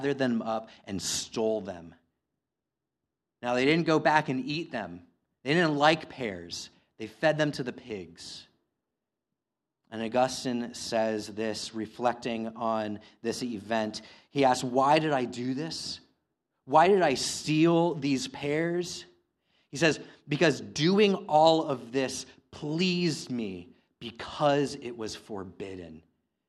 them up and stole them. Now, they didn't go back and eat them, they didn't like pears, they fed them to the pigs. And Augustine says this, reflecting on this event. He asks, Why did I do this? Why did I steal these pears? He says, Because doing all of this pleased me because it was forbidden.